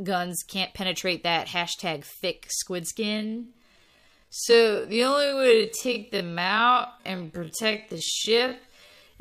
guns can't penetrate that hashtag thick squid skin. So the only way to take them out and protect the ship